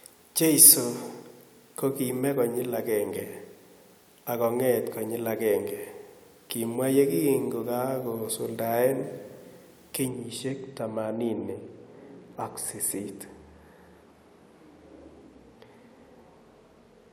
"Jesu kokimee konyil akenge, ak kong'et konyil akenge," kimwa ye kingokakosuldae kenyisiek 88.